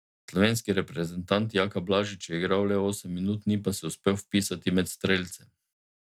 Slovenski reprezentant Jaka Blažič je igral le osem minut, ni pa se uspel vpisati med strelce.